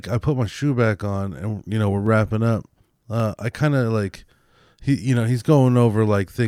I put my shoe back on and you know we're wrapping up, uh, I kind of like he you know he's going over like things